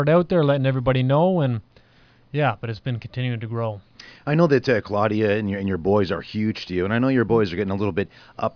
out there, letting everybody know, and yeah, but it's been continuing to grow. I know that uh, Claudia and your and your boys are huge to you, and I know your boys are getting a little bit up